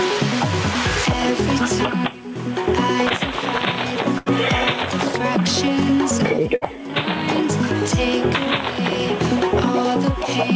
Yeah.